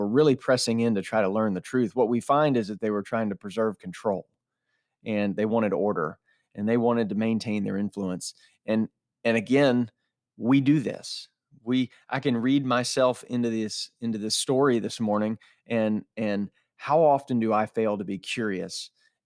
were really pressing in to try to learn the truth. What we find is that they were trying to preserve control, and they wanted order, and they wanted to maintain their influence. and And again, we do this we I can read myself into this into this story this morning and and how often do I fail to be curious?